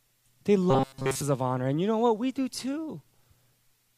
They love places of honor. And you know what? We do too.